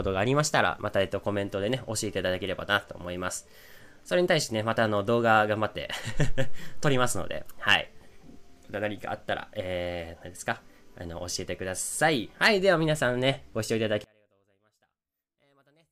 とがありましたら、また、えっと、コメントでね、教えていただければなと思います。それに対してね、またあの、動画頑張って 撮りますので、はい。また何かあったら、えー、何ですか。あの、教えてください。はい。では皆さんね、ご視聴いただきありがとうございました。えー、またね、